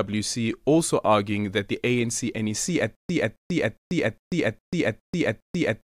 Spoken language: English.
NWC, also arguing that the ANC NEC at